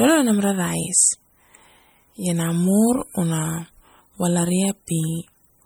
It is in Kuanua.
dodo nam ra rice io namur una valaria pi